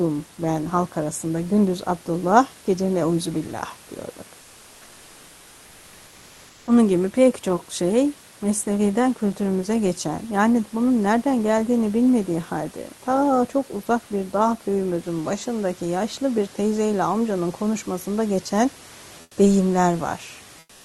duydum ben halk arasında. Gündüz Abdullah, gece neozu billah diyor bak. Bunun gibi pek çok şey Mesnevi'den kültürümüze geçen yani bunun nereden geldiğini bilmediği halde ta çok uzak bir dağ köyümüzün başındaki yaşlı bir teyzeyle amcanın konuşmasında geçen deyimler var.